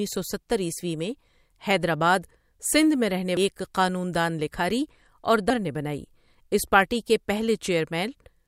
سو ستر عیسوی میں حیدرآباد، سندھ میں رہنے ایک قانون دان، لیکھاری، اور دانشور نے بنائی اس پارٹی کے پہلے چیئرمین